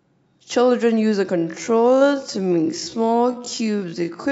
children use a controller to make small cubes equipped